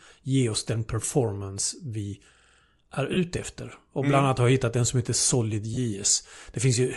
ge oss den performance vi är ute efter. Och bland mm. annat har jag hittat en som heter SolidJS. Det finns ju